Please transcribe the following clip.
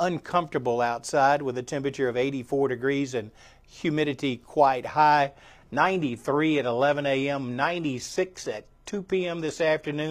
uncomfortable outside with a temperature of 84 degrees and humidity quite high. 93 at 11 a.m., 96 at 2 p.m. this afternoon